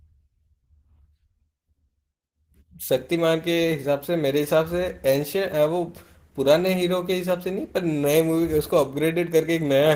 शक्तिमान के हिसाब से मेरे हिसाब से एंशियन वो पुराने हीरो के हिसाब से नहीं पर नए मूवी उसको अपग्रेडेड करके एक नया